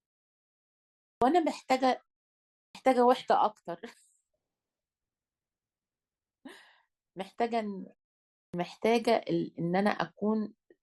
أنا محتاجة محتاجة وحدة أكتر محتاجة إن محتاجة ال- إن أنا أكون